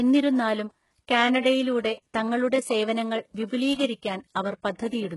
എന്നിരുന്നാലും കാനഡയിലൂടെ തങ്ങളുടെ സേവനങ്ങൾ വിപുലീകരിക്കാൻ അവർ പദ്ധതിയിടുന്നു.